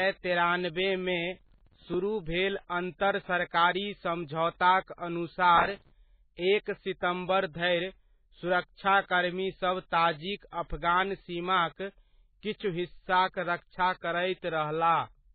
तेरानबेमे, सुरुह भेल अन्तर सरकारी समझौताक अनुसार एक सितम्बर धरि सुरक्षाकर्मी सभ ताजिक अफगान सीमाक किछु हिस्साक रक्षा करैत रहलाह।